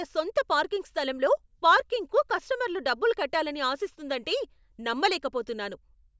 సొంత పార్కింగ్ స్థలంలో పార్కింగ్కు కస్టమర్లు డబ్బులు కట్టాలని ఆశిస్తుందంటే నమ్మలేకపోతున్నాను!